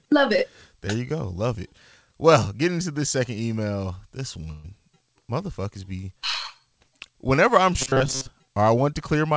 love it. There you go. Love it. Well, getting into this second email, this one, motherfuckers be. Whenever I'm stressed or I want to clear my